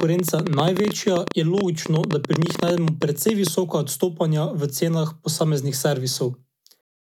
konkurenca največja, je logično, da pri njih najdemo precej visoka odstopanja v cenah posameznih servisov.